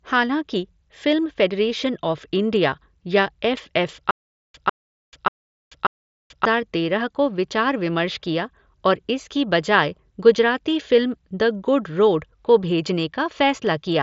हालाँकि Film Federation of India या F F हज़ार तेरह को विचार विमर्श किया और इसकी बजाय Gujarati film The Good Road को भेजने का फ़ैसला किया।